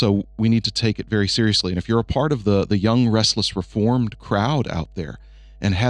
so we need to take it very seriously. And if you're a part of the the young, restless, reformed crowd out there and